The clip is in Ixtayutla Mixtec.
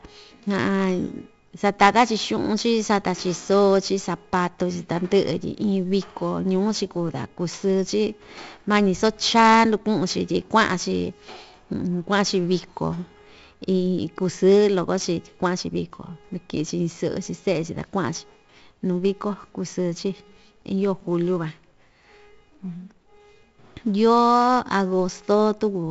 sakanka‑chi xuꞌun chi sata‑chi soo‑chi sapatu‑chi tandɨꞌɨ tyi iin viko ñuu‑chi kuu tyi kusɨɨ‑chi mañi soo chaa ndukuꞌun‑chi tyi kuaꞌa‑chi kuaꞌa‑chi viko iii kusɨ‑loko‑chi tyi kuaꞌa‑chi viko nachiꞌinchi ñisɨꞌɨ‑chi seꞌe‑chi ta kuaꞌan‑chi nuu viko kusɨ‑chi iin yoo juliu van yoo agosto tuku